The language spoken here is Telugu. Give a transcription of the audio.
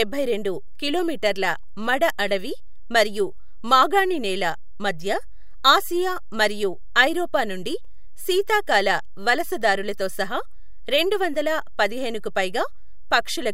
డభైరెండు కిలోమీటర్ల మడ అడవి మరియు మాగాణినేల మధ్య ఆసియా మరియు ఐరోపా నుండి శీతాకాల వలసదారులతో సహా రెండువందల పదిహేనుకి పైగా పక్షులకు